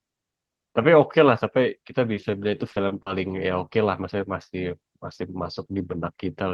tapi oke lah sampai kita bisa bilang itu film paling ya oke lah maksudnya masih masih masuk di benak kita lah